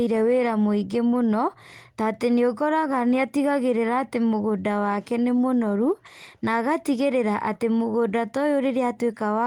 wĩra mũingĩ mũno, ta atĩ nĩũkoraga nĩatigagĩrĩra atĩ mũgũnda wake nĩ mũnoru, na agatigĩrĩra atĩ mũgũnda ta ũyũ rĩrĩa atuĩka wa